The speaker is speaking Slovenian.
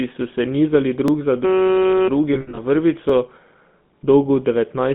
so se nizali drug za drugim na vrvico, dolgo devetnajst